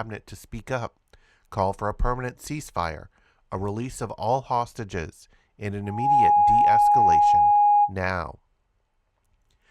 cabinet to speak up, call for a permanent ceasefire, a release of all hostages, and an immediate de escalation now.